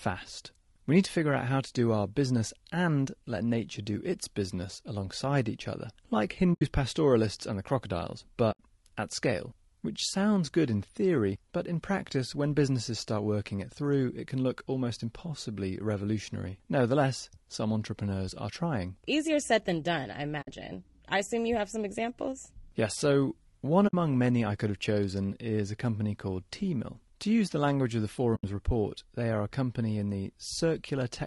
fast. We need to figure out how to do our business and let nature do its business alongside each other, like Hindou's, pastoralists, and the crocodiles, but at scale. Which sounds good in theory, but in practice, when businesses start working it through, it can look almost impossibly revolutionary. Nevertheless, some entrepreneurs are trying. Easier said than done, I imagine. I assume you have some examples? Yes, yeah, so one among many I could have chosen is a company called Teemill. To use the language of the forum's report, they are a company in the circular